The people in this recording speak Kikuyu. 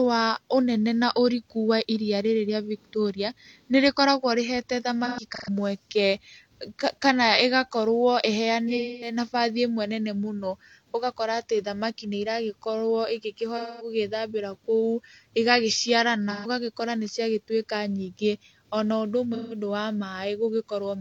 wa ũnene na ũriku wa iria rĩrĩ rĩa Victoria, nĩ rĩkoragwo rĩhete thamaki kamweke kana ĩgakorwo ĩheanĩte nafasi ĩmwe nene mũno ũgakora atĩ thamaki nĩ ĩragĩkorwo ĩgĩkĩhota gũgĩĩthambĩra kũu, ĩgagĩciarana, ũgagĩkora nĩ ciagĩtuĩka nyingĩ, ona ũndũ ũmwe ũndu wa maaĩ gũgĩkorwo